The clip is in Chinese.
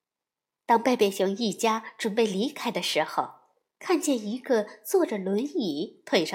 当贝贝熊一家准备离开的时候，看见一个坐着轮椅、腿上